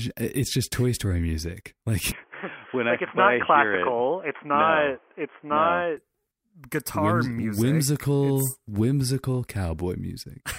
it's just Toy Story music. Like when like I, it's not classical. It, it's not. No, it's not. No guitar Whims- music. Whimsical, it's... whimsical cowboy music.